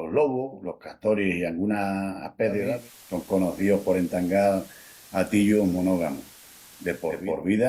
lobus, los castoris i angunas aspecis d'avis, son conocíus por entangal atillus monógamus de por vida